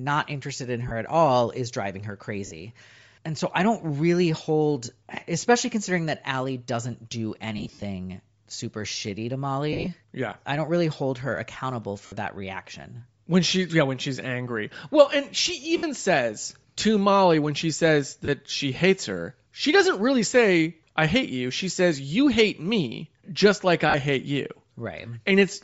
not interested in her at all is driving her crazy. And so I don't really hold, especially considering that Allie doesn't do anything super shitty to Molly. Yeah. I don't really hold her accountable for that reaction. When she, yeah, when she's angry. Well, and she even says to Molly when she says that she hates her, she doesn't really say, I hate you. She says, You hate me just like I hate you. Right. And it's